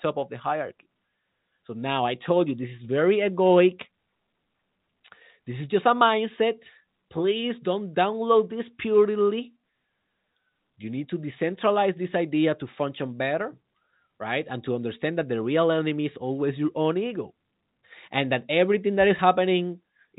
top of the hierarchy. So now I told you this is very egoic. This is just a mindset. Please don't download this purely. You need to decentralize this idea to function better, right? And to understand that the real enemy is always your own ego and that everything that is happening